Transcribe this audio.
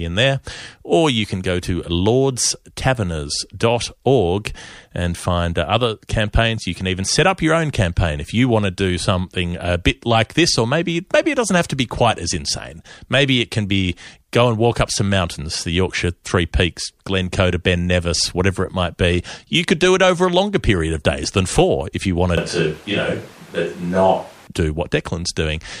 in there. Or you can go to lordstaverners.org and find uh, other campaigns. You can even set up your own campaign if you want to do something a bit like this, or maybe maybe it doesn't have to be quite as insane. Maybe it can be go and walk up some mountains, the Yorkshire Three Peaks, Glencoe to Ben Nevis, whatever it might be. You could do it over a longer period of days than four if you wanted to, you know, not do what Declan's doing.